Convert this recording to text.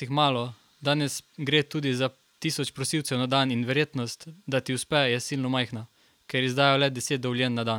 malo, danes gre tudi za tisoč prosilcev na dan in verjetnost, da ti uspe, je silno majhna, ker izdajo le deset dovoljenj na